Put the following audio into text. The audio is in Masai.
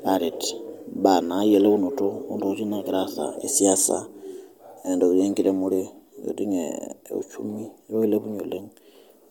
aaret mbaa eyeleunoto ontokitin naagira aasa esiasa ontokitin enkiremore eti neeuchumi naa eilepunye oleng